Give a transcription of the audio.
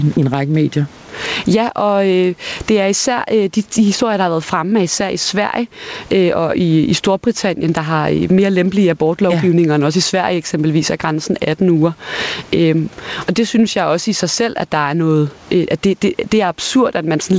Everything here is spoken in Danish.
i, i en række medier. Ja, og øh, det er især øh, de, de historier, der har været fremme, især i Sverige øh, og i, i Storbritannien, der har øh, mere lempelige abortlovgivninger, ja. og også i Sverige eksempelvis er grænsen 18 uger. Øh, og det synes jeg også i sig selv, at der er noget, øh, at det, det, det er absurd, at man sådan